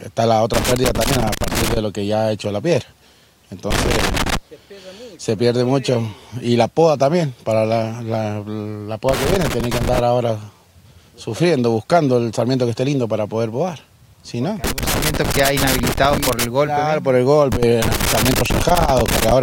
está la otra pérdida también a partir de lo que ya ha hecho la piedra. Entonces se pierde mucho, y la poda también, para la, poda que viene tiene que andar ahora sufriendo, buscando el sarmiento que esté lindo para poder podar. Si ¿Algún sarmiento que ha inhabilitado por el golpe? por el golpe, sarmientos rajados, cargadores